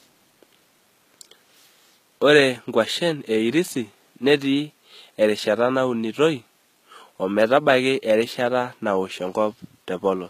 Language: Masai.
Ore nkuashen e irisi netii erishata naunitoi o metabaiki erishata nawosh enkop te polos.